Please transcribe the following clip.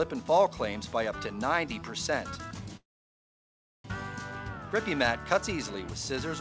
and fall claims by up to 90%. Grippy Mat cuts easily with scissors